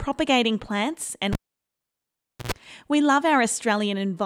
propagating plants, and We love our Australian